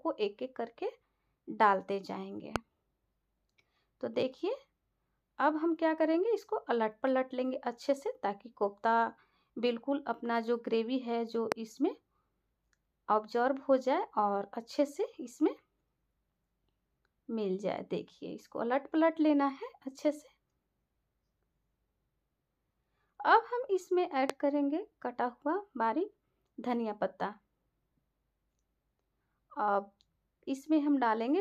को एक एक करके डालते जाएंगे तो देखिए अब हम क्या करेंगे इसको अलट पलट लेंगे अच्छे से ताकि कोफ्ता बिल्कुल अपना जो ग्रेवी है जो इसमें ऑब्जॉर्ब हो जाए और अच्छे से इसमें मिल जाए देखिए इसको अलट पलट लेना है अच्छे से अब हम इसमें ऐड करेंगे कटा हुआ बारीक धनिया पत्ता अब इसमें हम डालेंगे